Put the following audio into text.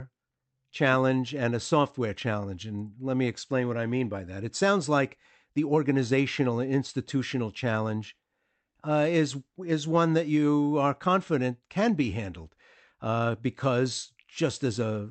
challenge and a software challenge. And let me explain what I mean by that. It sounds like the organizational and institutional challenge uh, is is one that you are confident can be handled, uh, because just as a,